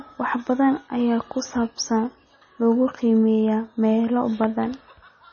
wax badan oo ku saabsan leukemia myeloid ba'an.